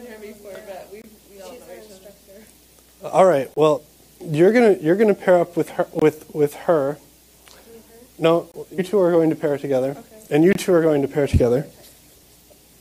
All right. Well, you're gonna you're gonna pair up with her with with her. Mm-hmm. No, two are going to pair together, okay. and you two are going to pair together.